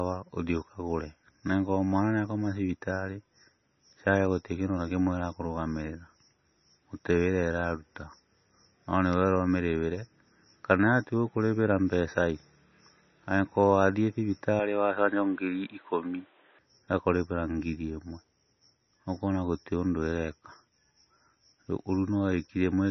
ũthiĩ ũkagũre na angĩkorwo mwana nĩakoma thibitarĩ SHA gũtĩrĩ kĩndũ ona kĩmwe ĩrakũrũgamĩrĩra, gũtĩ wĩra ũraruta no nĩ ũrerwo ũmĩrĩhĩre na yatwa gũkũrĩhĩra mbeca ĩ, angĩkoo wathiĩ thibitarĩ wacanjwo ngiri ikũmi ĩgakũrĩhĩra ngiri ĩmwe ũkona gũtĩ ũndũ ĩreka ,rĩũ nowĩkire